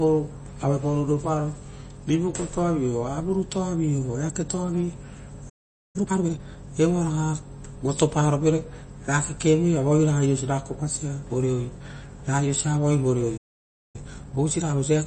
paoro avapaoro uroparo rivukotoav oo avurutoavi oo eake toavi uroparovere evo a raga voto parovere. Ra kekevoi avaoia ra aiosia ra kopasia voreoi, ra aiosia avaoi voreoi oisiraga vosia